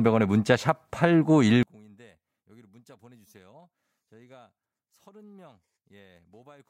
장문병원에 문자 샵 8910인데 여기로 문자 보내주세요. 저희가 30명, 예, 모바일